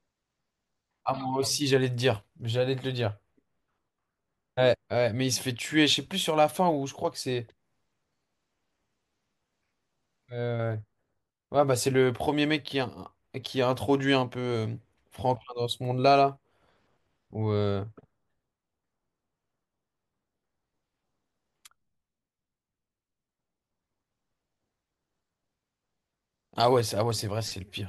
Ah, moi aussi, j'allais te dire. J'allais te le dire. Ouais, ouais, mais il se fait tuer, je sais plus sur la fin où je crois que c'est. euh, ouais, bah, c'est le premier mec qui a, qui a introduit un peu euh, Franklin dans ce monde-là, là. Où, euh, Ah ouais, c'est ah ouais, c'est vrai, c'est le pire.